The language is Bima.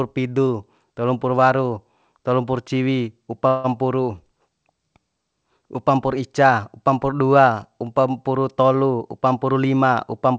mpur pidu tolu mpur waru tolu mpur ciwi upa mpuru upa mpur ica upa mpur dua upa mpuru tolu upa mpuru lima upa